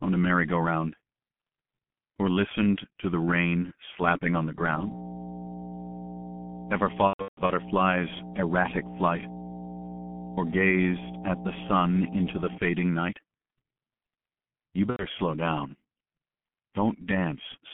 on a merry-go-round? Or listened to the rain slapping on the ground? Ever followed a butterfly's erratic flight? Or gazed at the sun into the fading night? You better slow down. Don't dance